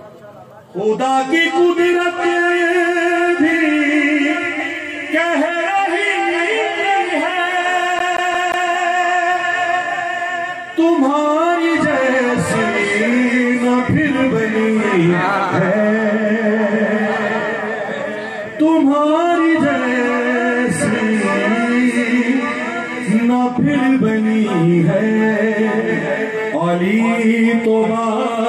खुदा की कुदरत भी कह रही है तुम्हारी जैसी न फिर बनी है तुम्हारी जैसी ना फिर बनी है अली तुम्हारा